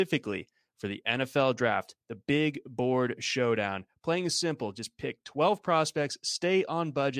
specifically for the NFL draft, the big board showdown. Playing is simple. Just pick 12 prospects, stay on budget,